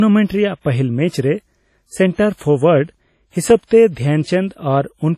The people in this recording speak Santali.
ᱴᱩᱨᱱᱟᱢᱮᱱᱴ ᱨᱮᱭᱟᱜ ᱯᱟᱹᱦᱤᱞ ᱢᱮᱪ ᱨᱮ ᱥᱮᱱᱴᱟᱨ ᱯᱷᱚᱨᱳᱭᱟᱰ ᱦᱤᱥᱟᱹᱵᱛᱮ ᱫᱷᱮᱱᱪᱟᱸᱫᱽ ᱟᱨ